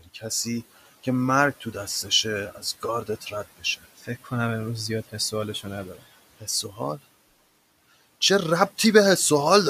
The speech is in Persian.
کسی که مرگ تو دستشه از گاردت رد بشه فکر کنم امروز زیاد حس و حالشو ندارم حس و حال؟ چه ربطی به حس و حال